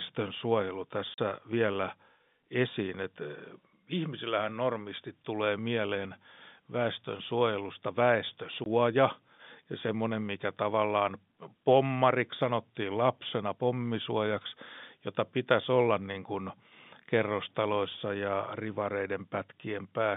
väestön suojelu tässä vielä esiin, että eh, ihmisillähän normisti tulee mieleen väestön suojelusta väestösuoja – ja semmoinen, mikä tavallaan pommariksi sanottiin lapsena, pommisuojaksi, jota pitäisi olla niin kuin kerrostaloissa ja rivareiden pätkien päässä